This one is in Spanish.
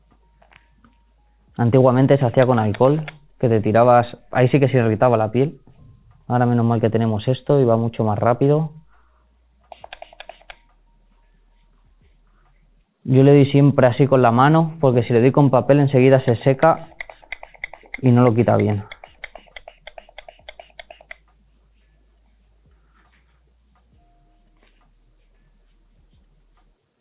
Antiguamente se hacía con alcohol, que te tirabas, ahí sí que se irritaba la piel. Ahora menos mal que tenemos esto y va mucho más rápido. Yo le doy siempre así con la mano, porque si le doy con papel enseguida se seca y no lo quita bien.